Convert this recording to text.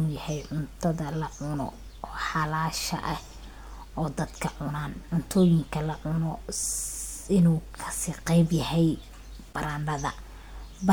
yahay cuntada lacuno oo halaasha eh oo dadka cunaan. Cuntooyinka lacuno inuu kasiiqiibyahay baraandada.